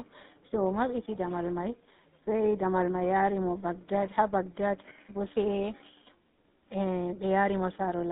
se o mabbiti damal may se damal may yaari mo Bagdad haa Bagdad. Bo se emm be yaari mo saare